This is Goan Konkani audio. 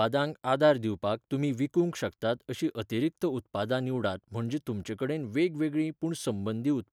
उत्पादांक आदार दिवपाक तुमी विकूंक शकतात अशीं अतिरिक्त उत्पादां निवडात म्हणजे तुमचे कडेन वेगवेगळीं, पूण संबंदीं